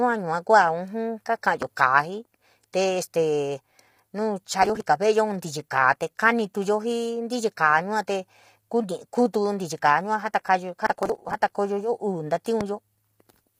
yua kua kuu ujun kakayo kaa jii, te este nuu chayo jika ve’eyo in tíllí kaa te kanituyo jin ntillika te kuu kutu inn tilli kaa jatakáá jatakayo uu ntatiunyo.